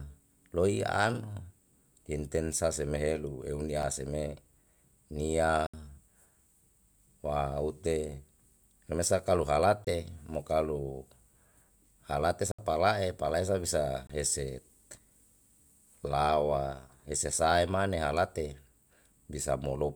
loi an himten sa seme helu eu nia aseme nia wa'aute remesa kalu halate mo kalu halate sa palae palae sa bisa hese lawa hese sae mane halate bisa molo